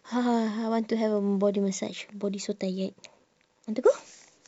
I want to have a body massage body so tired want to go